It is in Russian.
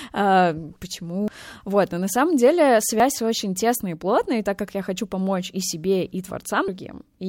а, почему? Вот, но на самом деле связь очень тесная и плотная, и так как я хочу помочь и себе, и творцам другим,